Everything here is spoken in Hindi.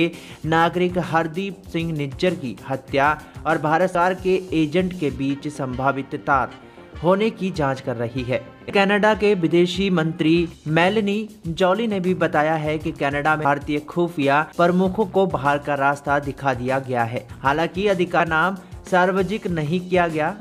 नागरिक हरदीप सिंह निज्जर की हत्या और भारत सरकार के एजेंट के बीच संभावित तार होने की जांच कर रही है कनाडा के विदेशी मंत्री मेलनी जॉली ने भी बताया है कि कनाडा में भारतीय खुफिया प्रमुखों को बाहर का रास्ता दिखा दिया गया है हालांकि अधिकारी का नाम सार्वजनिक नहीं किया गया